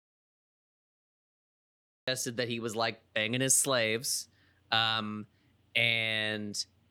vampire. suggested that he was like banging his slaves um and